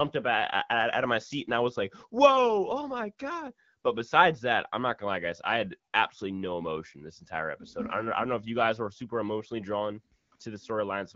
up at, at, out of my seat and I was like, "Whoa! Oh my god!" But besides that, I'm not gonna lie, guys. I had absolutely no emotion this entire episode. I don't, I don't know if you guys were super emotionally drawn to the storylines,